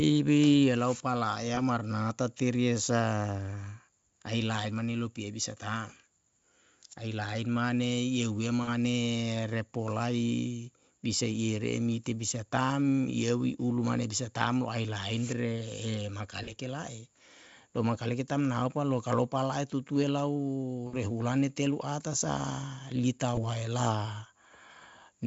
eibi elau palaea marnata terie sa ailain mane lopi'e bisa ta'm, ailain mane i ehu'e mane repolai bisai iere mite bisa tam i eu wi ulu mane bisa tam lo ai lain re makale ke la'e. lo makale ke tam naopa lo kalo palae tutu'e lau rehulane telu ata sa litwa waela